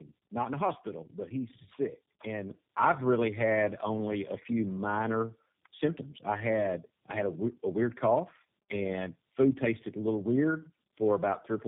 not in the hospital, but he's sick. And I've really had only a few minor symptoms. I had I had a weird cough and food tasted a little weird for about three or four